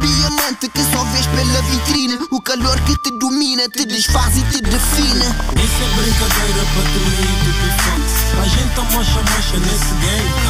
diamante que só vês pela vitrine O calor que te domina, te desfaz e te define Isso é brincadeira para tu e tu pifox A gente tá mocha nesse game, tá